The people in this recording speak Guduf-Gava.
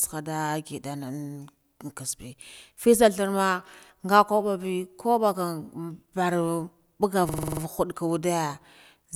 tsaha nda ngidoman tsaka be, fitsa tharma nga kubba ba nga kam borbuga khaudah